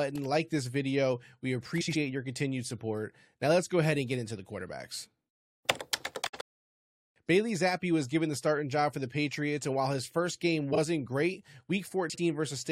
button, like this video. We appreciate your continued support. Now let's go ahead and get into the quarterbacks. Bailey Zappe was given the starting job for the Patriots, and while his first game wasn't great, week 14 versus